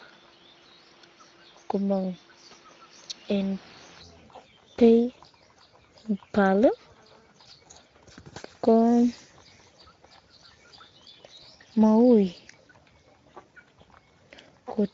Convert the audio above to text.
komong eng PayPal ko Maui kot